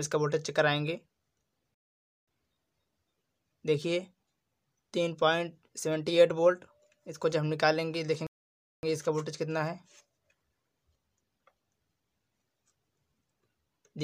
इसका voltage check कराएंगे देखिए तीन पॉइंट सेवेंटी एट वोल्ट इसको जब हम निकालेंगे देखेंगे इसका वोल्टेज कितना है